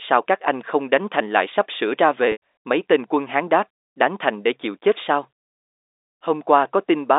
sao các anh không đánh thành lại sắp sửa ra về, mấy tên quân Hán đáp, đánh thành để chịu chết sao? Hôm qua có tin bá